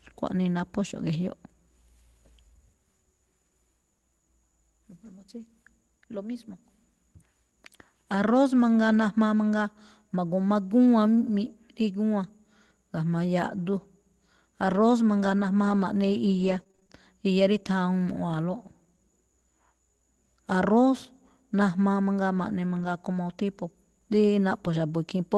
kuaꞌni naphóxo̱ꞌ ge̱jyoꞌ, lo mismo. arroz mangaa najmaa mangaa ma̱gu̱ma gúwan mí, gúwan ga̱jma̱á yáꞌdú. Arroz mangaa najmaa ma̱ꞌne iya, iya rí thawuun mu̱ꞌwa̱a̱nlóꞌ. Arroz najmaa mangaa ma̱ꞌne mangaa como tipo dí naꞌpho̱ xa̱bo̱ ikhiin